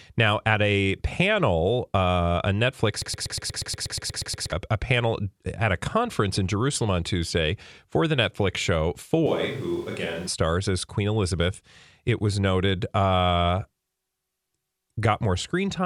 Now, at a panel, uh, a Netflix. a, a, panel at a conference in Jerusalem on Tuesday for the Netflix show Foy, who again stars as Queen Elizabeth. It was noted uh, got more screen